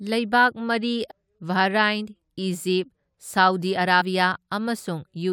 ꯂꯩꯕꯥꯛ ꯃꯔꯤ Bahrain, Egypt, Saudi Arabia ꯑꯃꯁꯨꯡ ꯌꯨ.